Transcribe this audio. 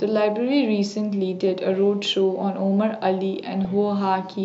The Library recently did A roadshow on Omar Ali and Ho Hak